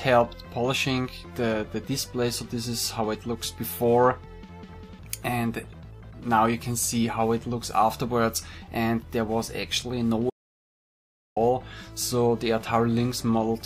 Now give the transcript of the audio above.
help polishing the, the display, so this is how it looks before. And now you can see how it looks afterwards and there was actually no all so the Atari Lynx Model